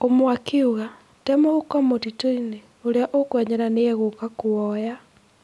Ũmwe akiuga, "Te mũhuko mũtitũ-inĩ. Ũrĩa ekwenyera nĩ egũũka kũwoya."